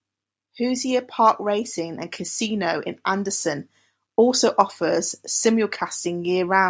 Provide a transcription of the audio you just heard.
Hoosier Park Racing and Casino in Anderson also offers simulcasting year-round.